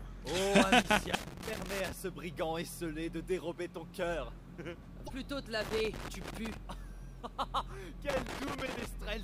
Oh, Amicia Permets à ce brigand esselé de dérober ton cœur. plutôt te laver, tu pues. Quel doux ménestrel